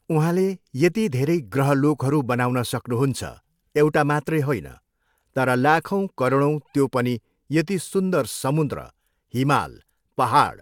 उँहाले यति धेरै ग्रह लोकहरू बनाउन सक्नुहुन्छ एउटा मात्रै होइन तर लाखौँ करौडौँ त्यो पनि यति सुन्दर समुन्द्र, हिमाल, पहाड